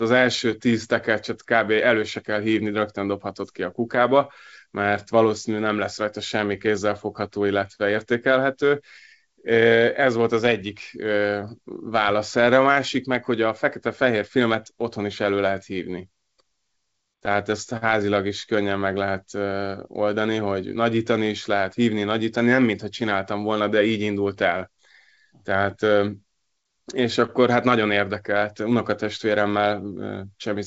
az első tíz tekercset kb. elő se kell hívni, rögtön dobhatod ki a kukába, mert valószínű nem lesz rajta semmi kézzel fogható, illetve értékelhető. Ez volt az egyik válasz erre. A másik meg, hogy a fekete-fehér filmet otthon is elő lehet hívni. Tehát ezt házilag is könnyen meg lehet oldani, hogy nagyítani is lehet, hívni, nagyítani, nem mintha csináltam volna, de így indult el. Tehát és akkor hát nagyon érdekelt. Unokatestvéremmel, Csebicki